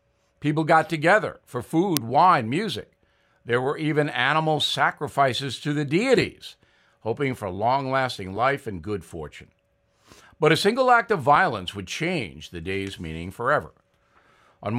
People got together for food, wine, music. There were even animal sacrifices to the deities, hoping for long lasting life and good fortune. But a single act of violence would change the day's meaning forever. On